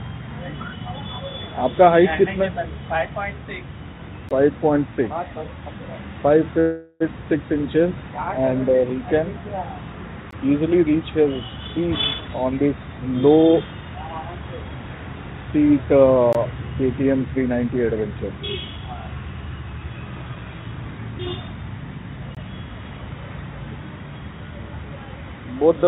आपका हाइट कितना five Five point six five feet six inches and he easily reach his feet on this low seat uh, KTM 390 Adventure. both the